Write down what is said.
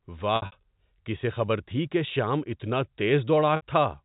واہ! کسے خبر تھی کہ شیام اتنا تیز دوڑاک تھا؟